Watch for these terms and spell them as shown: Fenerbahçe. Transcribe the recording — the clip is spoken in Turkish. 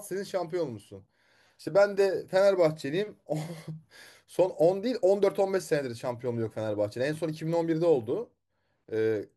senin şampiyon olmuşsun. İşte ben de Fenerbahçeliyim. Son on değil on dört on beş senedir şampiyonluğu yok Fenerbahçe'nin. En son 2011'de oldu. Ee,